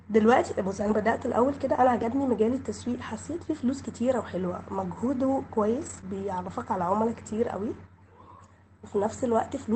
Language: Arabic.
دلوقتي بُصّي، أنا بدأت الأول كده أنا عجبني مجال التسويق، حسّيت فيه فلوس كتيرة وحلوة، مجهوده كويس، بيعرّفك على عُملا كتير أوي، وفي نفس الوقت فلوسه